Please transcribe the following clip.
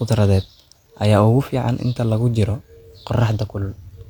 khudradeed ayaa ugu fiican inta lagu jiro qorraxda kulul.